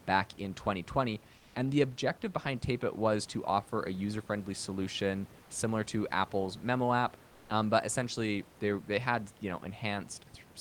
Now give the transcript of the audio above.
back in 2020, and the objective behind It was to offer a user-friendly solution similar to Apple's Memo app um, but essentially, they they had you know enhanced